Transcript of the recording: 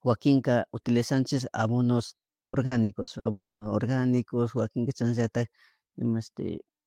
wakinka utilizanchik abonos organicos organicos wakinka chashnallatak imashti